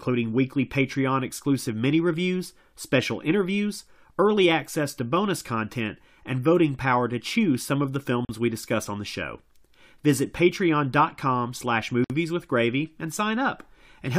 including weekly Patreon exclusive mini reviews, special interviews, early access to bonus content, and voting power to choose some of the films we discuss on the show. Visit patreon.com slash movies with gravy and sign up, and